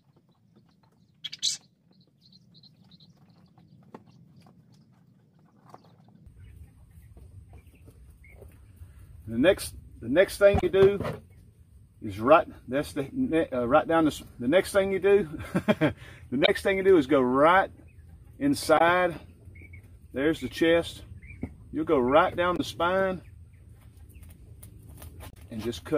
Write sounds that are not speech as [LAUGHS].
next the next thing you do is right that's the uh, right down the, the next thing you do [LAUGHS] the next thing you do is go right inside there's the chest you'll go right down the spine and just